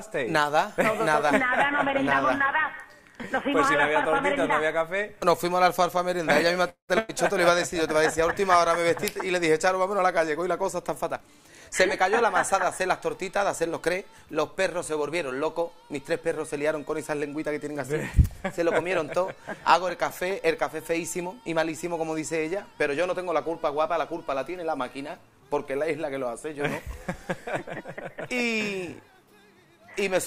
Nada, nada. Nada, no merendamos nada. Pues si no había tortitas, no había café. Nos fuimos a la alfalfa merienda. Ella misma te lo ha dicho, te lo iba a decir. Yo te iba a decir a última hora me vestí y le dije, Charo, vámonos a la calle, hoy la cosa está fatal. Se me cayó la masada de hacer las tortitas, de hacer los crees, Los perros se volvieron locos. Mis tres perros se liaron con esas lengüitas que tienen que hacer, Se lo comieron todo. Hago el café, el café feísimo y malísimo, como dice ella. Pero yo no tengo la culpa, guapa. La culpa la tiene la máquina, porque la isla que lo hace, yo no. Y y me